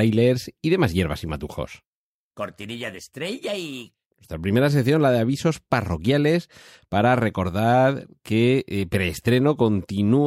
trailers y demás hierbas y matujos. Cortinilla de estrella y nuestra primera sección, la de avisos parroquiales, para recordar que eh, Preestreno continúa